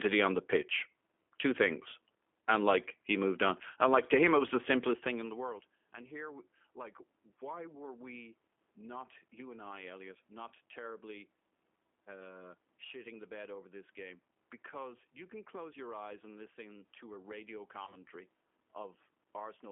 on the pitch two things and like he moved on and like to him it was the simplest thing in the world and here like why were we not you and i elliot not terribly uh shitting the bed over this game because you can close your eyes and listen to a radio commentary of arsenal